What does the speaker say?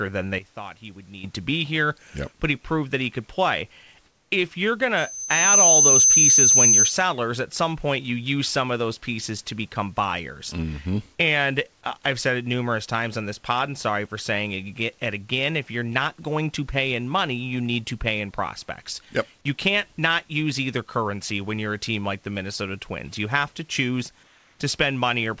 than they thought he would need to be here. Yep. But he proved that he could play. If you're gonna add all those pieces when you're sellers, at some point you use some of those pieces to become buyers. Mm-hmm. And uh, I've said it numerous times on this pod, and sorry for saying it again. If you're not going to pay in money, you need to pay in prospects. Yep. You can't not use either currency when you're a team like the Minnesota Twins. You have to choose to spend money or